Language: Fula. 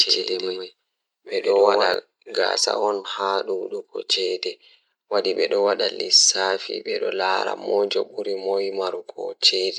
fiyaangu ngal, sabu e hoore rewɓe ɓe waawi heɓɓude fiyaangu ngal. Kono, jeyɓe waawde njangol fiyaangu kadi sabu ko woni laamɗe ngal. Kadi, ko nguurndam ngal sabu rewɓe waɗi e hoore